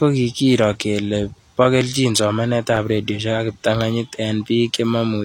ko kikiro kole po kelchin somanet ab redioshek ak kiptang'anyit eng' pik chemaimuchikei